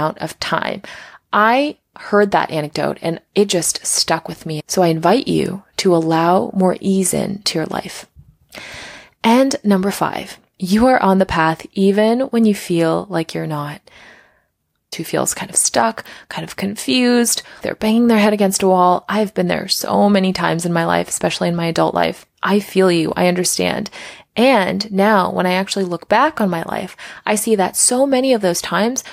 of time. I heard that anecdote and it just stuck with me. So I invite you to allow more ease in to your life. And number five, you are on the path even when you feel like you're not who feels kind of stuck, kind of confused. They're banging their head against a wall. I've been there so many times in my life, especially in my adult life. I feel you. I understand. And now, when I actually look back on my life, I see that so many of those times